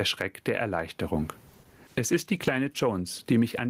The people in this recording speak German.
Schreck der Erleichterung. Es ist die kleine Jones, die mich an